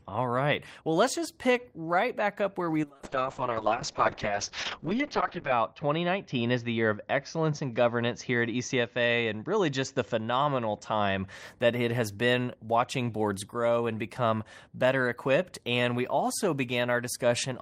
All right. Well, let's just pick right back up where we left off on our last podcast. We had talked about 2019 as the year of excellence in governance here at ECFA and really just the phenomenal time that it has been watching boards grow and become better equipped. And we also began our discussion